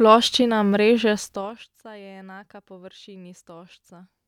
Ploščina mreže stožca je enaka površini stožca.